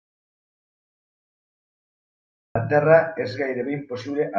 la Terra, és gairebé impossible